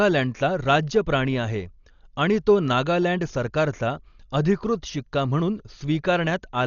नागालँडचा राज्य प्राणी आहे आणि तो नागालँड सरकारचा अधिकृत शिक्का म्हणून स्वीकारण्यात